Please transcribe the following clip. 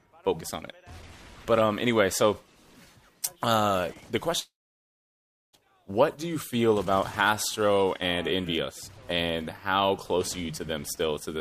focus on it. But um, anyway, so uh, the question What do you feel about Hastro and Envyus? And how close are you to them still to this